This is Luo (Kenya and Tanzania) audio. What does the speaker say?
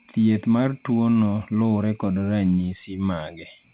Thieth mar tuono lure kod ranyisi mage.